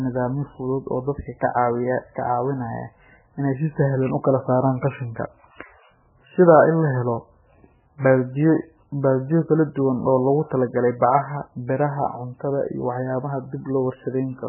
nidamyo fudud kacawinayo inay si sahlan ukalasaran qashinka, sidhaa in lahelo baldiyo kaladuban oo logu talagale bacaaha, birahaa cuntada iyo waxyabaha dib loo warshadeyni karo,